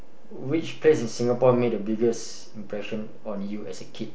which place in Singapore made biggest impression on you as a kid